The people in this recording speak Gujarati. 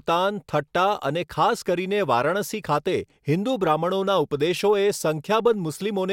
મુલ્તાન, થટ્ટા અને ખાસ કરીને વારાણસી ખાતે, હિન્દુ બ્રાહ્મણોના ઉપદેશોએ સંખ્યાબંધ મુસ્લિમોને